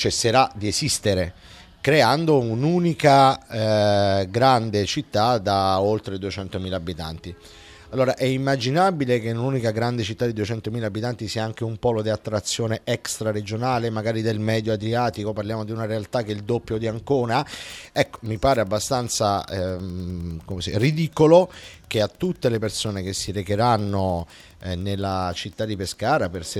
cesserà di esistere creando un'unica eh, grande città da oltre 200.000 abitanti. Allora, è immaginabile che in un'unica grande città di 200.000 abitanti sia anche un polo di attrazione extra-regionale, magari del medio Adriatico, parliamo di una realtà che è il doppio di Ancona. Ecco, mi pare abbastanza ehm, si, ridicolo che a tutte le persone che si recheranno eh, nella città di Pescara per